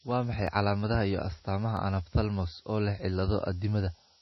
Waa maxay calaamadaha iyo astaamaha Anophthalmos ee leh cillado addimada?